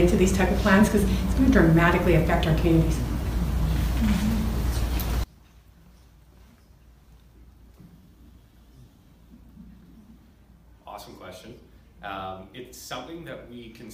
into these type of plans? Because it's going to dramatically affect our communities. Awesome question. Um, it's something that we